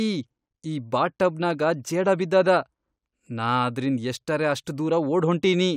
ಈ ಬಾತ್ಟಬ್ನ್ಯಾಗ ಜೇಡ ಬಿದ್ದದ ನಾ ಅದ್ರಿಂದ್ ಎಷ್ಟರೆ ಅಷ್ಟ್ ದೂರ ಓಡ್ಹೊಂಟಿನಿ.